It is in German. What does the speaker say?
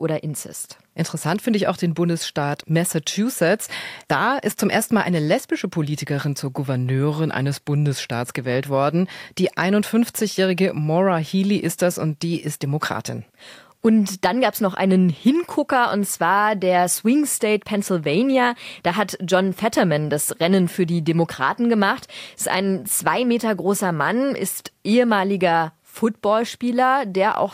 oder Inzest. Interessant finde ich auch den Bundesstaat Massachusetts. Da ist zum ersten Mal eine lesbische Politikerin zur Gouverneurin eines Bundesstaats gewählt worden. Die 51-jährige Maura Healy ist das und die ist Demokratin. Und dann gab es noch einen Hingucker, und zwar der Swing State Pennsylvania. Da hat John Fetterman das Rennen für die Demokraten gemacht. Ist ein zwei Meter großer Mann, ist ehemaliger Footballspieler, der auch